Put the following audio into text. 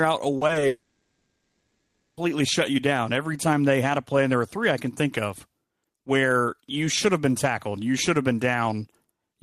out a way completely shut you down. Every time they had a play, and there were three I can think of, where you should have been tackled, you should have been down,